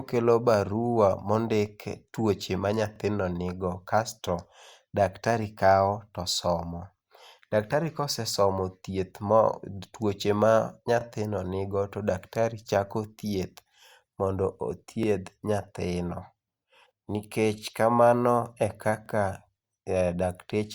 okelo barua mondik tuoche manyathino nigo kasto daktari kawo to somo , daktari ka osesomo thiethi tuoche ma nyathino nigo to daktari chako thieth mondo othieth nyathino, nikech kamano e kaka dakteche